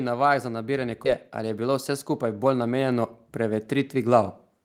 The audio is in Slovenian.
na vajah za nabiranje ali je bilo vse skupaj bolj namenjeno prevetritvi glav?